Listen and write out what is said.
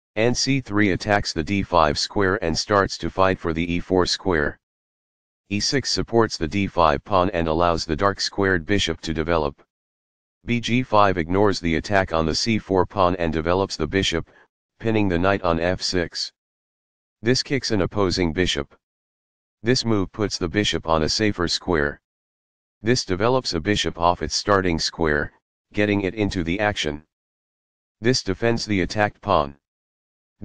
Nc3 attacks the d5 square and starts to fight for the e4 square. e6 supports the d5 pawn and allows the dark squared bishop to develop. bg5 ignores the attack on the c4 pawn and develops the bishop, pinning the knight on f6. This kicks an opposing bishop. This move puts the bishop on a safer square. This develops a bishop off its starting square, getting it into the action. This defends the attacked pawn.